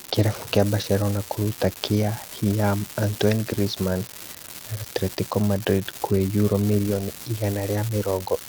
Kĩrabu kĩa Barcelona kũruta kĩa hinyaam Antoine Griezmann, Antelico Madrid kwĩ yuro mirioni igana rĩa mĩrongo